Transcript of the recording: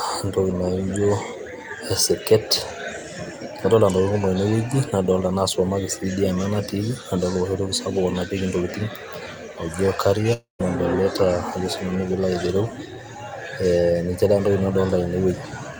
esiket. Kadolita intokitin kumok oleng' tenewueji nadolita naa aa supermarket dii ena natiiki, nadolita enoshi toki sapuk nanapieki intokitin ojoi olcarrier nadolita akesinanu piilo alo aitereu ee nince intokitin nadolita tenewueji.